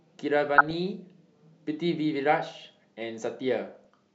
Keeravani Pritiviraj and Satya